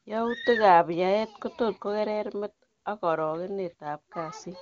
Yautik ab yaeet kotot ko kerer met ak orokenet ab kasit